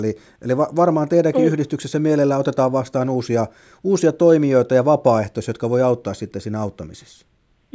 Eli, eli varmaan teidänkin mm. yhdistyksessä mielellä otetaan vastaan uusia, uusia toimijoita ja vapaaehtoisia, jotka voi auttaa sitten siinä auttamisessa.